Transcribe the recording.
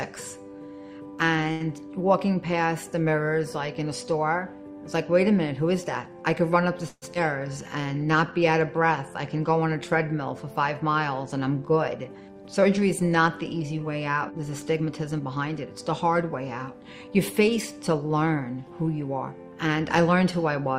6 and walking past the mirrors like in a store it's like wait a minute who is that i could run up the stairs and not be out of breath i can go on a treadmill for five miles and i'm good surgery is not the easy way out there's a stigmatism behind it it's the hard way out you're faced to learn who you are and I learned who I